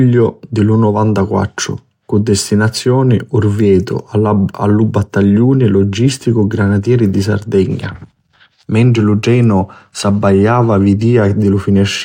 lugliu di lu novantaquattru, cu distinazioni Orvietu a lu Battagghiuni Logisticu Granateri di Sardegna. E mentri lu trenu s'abbiava vidia di lu finistrinu